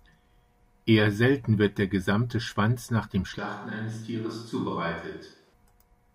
Eher selten wird der gesamte Schwanz nach dem Schlachten eines Tieres zubereitet.